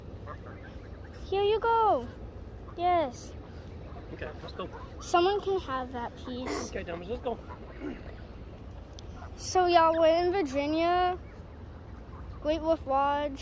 Here you go. Yes. Okay, let's go. Someone can have that piece. Okay, Thomas, let's go. So y'all, we're in Virginia. Great Wolf Lodge.